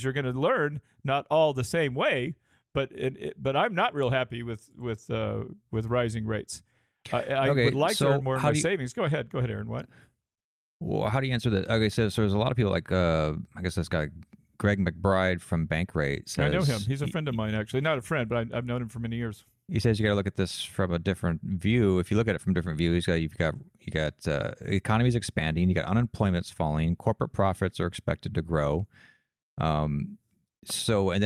you're going to learn, not all the same way but it, it, but I'm not real happy with with uh, with rising rates. I, I would like so to earn more in my you, savings. Go ahead, go ahead, Aaron. What? Well, how do you answer that? Okay, so, so there's a lot of people like uh, I guess this guy Greg McBride from Bankrate says I know him. He's a friend of mine actually, not a friend, but I, I've known him for many years. He says you got to look at this from a different view. If you look at it from different views, got, uh, you've got you got uh, economies expanding, you got unemployment's falling, corporate profits are expected to grow. Um, so and